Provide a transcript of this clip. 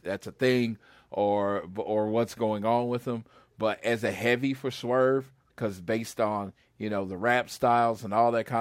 that's a thing, or or what's going on with them. But as a heavy for Swerve, because based on you know the rap styles and all that kind